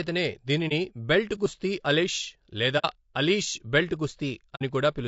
చేతనే దీనిని 'బెల్ట్ కుస్తీ అలిష్' లేదా 'అలీష్ బెల్ట్ కుస్తీ ' అని కూడా